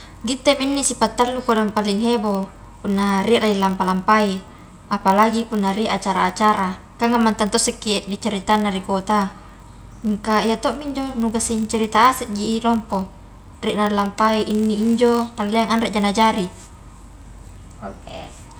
gitte mi inni si pattallu kodong paling heboh, punna rie la lilampa-lampai apalagi punna rie acara-acara kan ammantang to sekki ie caritanna ri kota, mingka iya to minjo nu gassing cerita ase ji lompo rie nare na lampai inni injo ta leang anreja na jari.